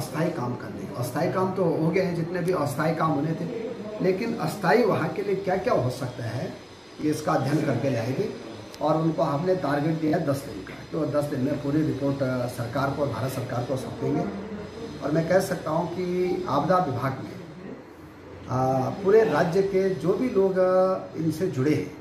अस्थायी काम करने अस्थायी काम तो हो गए हैं जितने भी अस्थायी काम होने थे लेकिन अस्थायी वहाँ के लिए क्या क्या हो सकता है ये इसका अध्ययन करके जाएगी और उनको हमने टारगेट दिया है दस दिन का तो दस दिन में पूरी रिपोर्ट सरकार को और भारत सरकार को सौंपेंगे और मैं कह सकता हूँ कि आपदा विभाग में आ, पूरे राज्य के जो भी लोग इनसे जुड़े